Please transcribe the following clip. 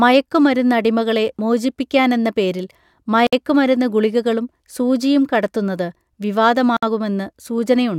മയക്കുമരുന്നടിമകളെ മോചിപ്പിക്കാനെന്ന പേരിൽ മയക്കുമരുന്ന് ഗുളികകളും സൂചിയും കടത്തുന്നത് വിവാദമാകുമെന്നു സൂചനയുണ്ട്